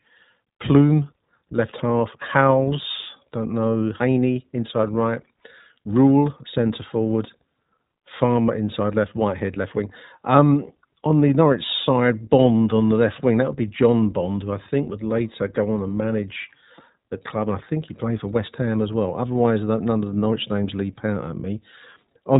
Plume left half, Howells, don't know, Haney inside right. Rule, centre forward. Farmer inside left, Whitehead left wing. Um, on the Norwich side, Bond on the left wing. That would be John Bond, who I think would later go on and manage the club. And I think he played for West Ham as well. Otherwise, that, none of the Norwich names leap out at me. On